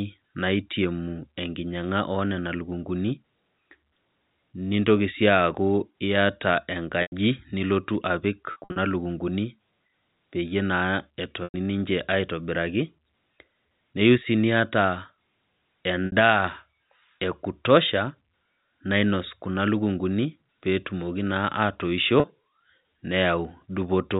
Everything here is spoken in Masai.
naitiemu enkinyang'a oonena lukunguni, nintoki sii aaku iata enkaji nilotu apik kuna lukunguni peyie naa etoni ninche aitobiraki, neyou sii niata endaa ekutosha nainos kuna lukunguni peetumoki naa aatoisho neyau dupoto.